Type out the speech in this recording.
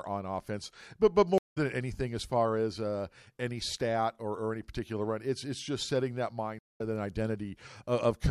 on offense. But but more than anything, as far as uh, any stat or, or any particular run, it's it's just setting that mindset and identity of, of